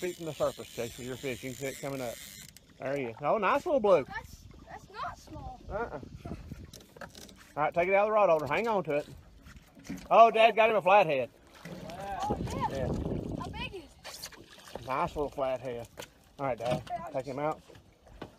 feet from the surface, Chase, with your fish. You can see it coming up. There he is. Oh, nice little blue. That's, that's not small. Uh-uh. All right, take it out of the rod holder. Hang on to it. Oh, Dad got him a flathead. Wow. Oh, yeah. How big is it? Nice little flathead. All right, Dad, take him out.